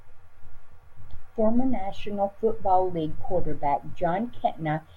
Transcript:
Former National Football League quarterback Jon Kitna